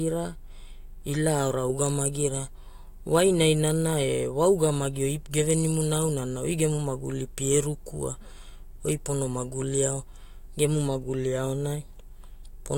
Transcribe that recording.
ila aora ugamagira. Wa inainana e wa ugamagi oi ge venimuna aunana oi gemu maguli pie rukua. Oi pono magulia ao gemu maguli aonai pono